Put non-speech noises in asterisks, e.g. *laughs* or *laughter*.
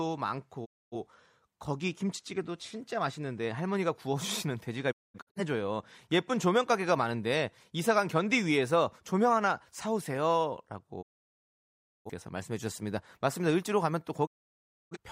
많고 거기 김치찌개도 진짜 맛있는데 할머니가 구워주시는 *laughs* 돼지갈비도 끝내줘요. 예쁜 조명 가게가 많은데 이사간 견디 위에서 조명 하나 사오세요라고 공군님께서 말씀해 주셨습니다. 맞습니다. 을지로 가면 또 거기